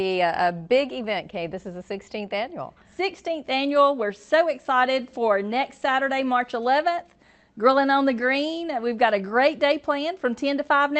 be a, a big event, Kay. This is the 16th annual. 16th annual. We're so excited for next Saturday, March 11th. Grilling on the Green. We've got a great day planned from 10 to 5